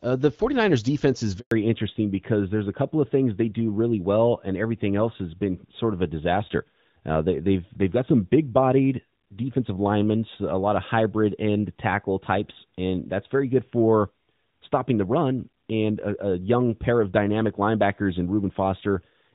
Uh, the 49ers defense is very interesting because there's a couple of things they do really well, and everything else has been sort of a disaster. Uh, they, they've, they've got some big bodied defensive linemen, a lot of hybrid end tackle types, and that's very good for stopping the run. And a, a young pair of dynamic linebackers in Reuben Foster